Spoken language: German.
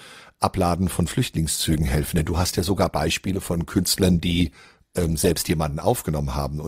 Abladen von Flüchtlingszügen helfen. Denn du hast ja sogar Beispiele von Künstlern, die ähm, selbst jemanden aufgenommen haben.